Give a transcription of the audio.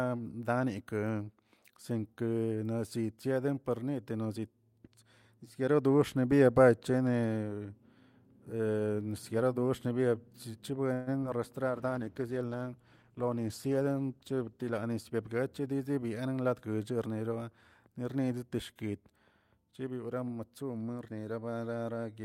danikə senkə sitiaden parni tenozit skiaradox kenieb echene skaradios cheniebe buen rastrar kanedkzilen lo nisin chebtialani nis bechidiabilani gucho rneroba, nerneri to shkid, chebiora matsomb ernirababa